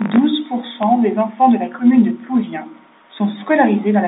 Douze pourcents des enfants de la commune de Plouvien sont scolarisés dans la